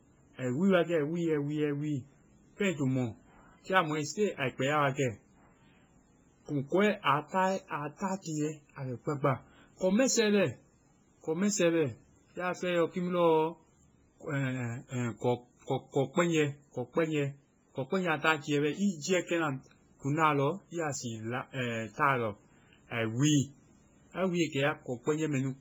ai wi wa kɛ. Ai wi, ai wi, ai wi, pɛŋ ai to mɔŋ. Kɛ a mɔŋe, still ai kpɛya wakɛ. Komu kɔɛ, kɔɛ a ta kiiɛ a bɛ gbagba. Kɔ mɛsɛ bɛ. Kɔ mɛsɛ bɛ. Ya fɛe yɔ kiimu lɔɔ ɛŋ, ɛŋ, ɛŋ, kɔ kpɛnjɛ. Kɔ kpɛŋjɛ. Kɔ kpɛŋjɛ a ta kiɛ, i jiiɛ kɛna kuŋda lɔ, i ya sii taa lɔ. Ai wi. A wiye, kɛ ya kɔ kpɛŋjɛ mɛ nu